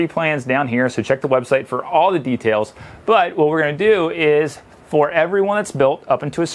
plans down here. So check the website for all the details. But what we're going to do is for everyone that's built up into a